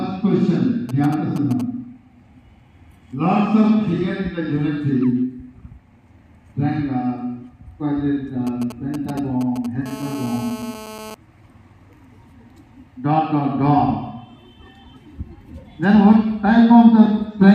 first question ध्यान से सुनो lots of figures in the geometry triangle quadrilateral pentagon hexagon dot dot dot then what type of the